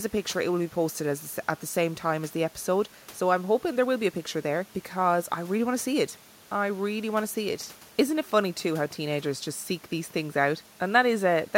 a picture, it will be posted as at the same time as the episode. So I'm hoping there will be a picture there because I really want to see it. I really want to see it. Isn't it funny too how teenagers just seek these things out? And that is a